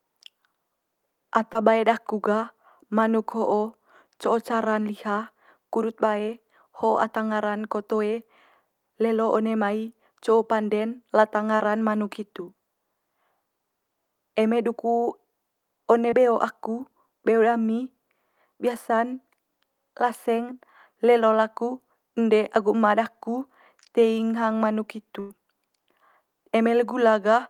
ata bae daku ga manuk ho'o co'o cara'n liha kudut bae ho'o ata ngaran ko toe lelo one mai co pande'n latang ngaran manuk hitu. Eme duku one beo aku beo dami biasa'n laseng lelo laku ende agu ema daku teing hang manuk hitu. Eme le gula gah